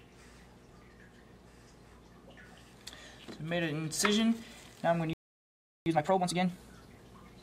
made an incision. Now I'm going to use my probe once again